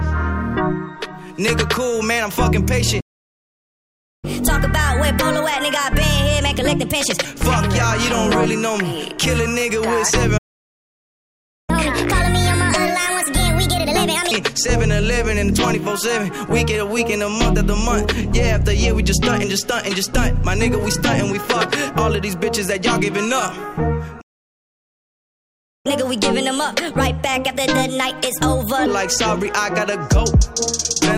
Nigga cool, man, I'm fucking patient. Talk about where Polo at, nigga, I been dead man collecting pensions. Fuck y'all, you don't really know me. Kill a nigga with seven, homie. Calling me on my other line once again. We get it 11, I mean 7 11 and 24 7. Week get a week and a month after month. Yeah, after year, we just stunting, just stunting, just stunt. My nigga, we stunting, we fuck. All of these bitches that y'all giving up. Nigga, we giving them up. Right back after the night is over. Like, sorry, I gotta go.